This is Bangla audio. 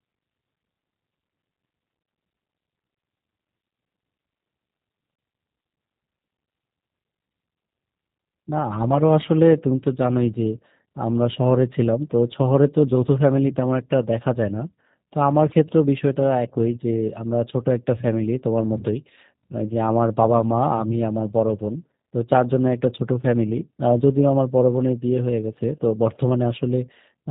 না আমারও আসলে তুমি তো জানোই যে আমরা শহরে ছিলাম তো শহরে তো যৌথ ফ্যামিলি তেমন একটা দেখা যায় না তো আমার ক্ষেত্রেও বিষয়টা একই যে আমরা ছোট একটা ফ্যামিলি তোমার মতোই আহ, যে আমার বাবা মা আমি আমার বড় বোন তো চারজনের একটা ছোট ফ্যামিলি যদিও আমার বড় বোনের বিয়ে হয়ে গেছে তো বর্তমানে আসলে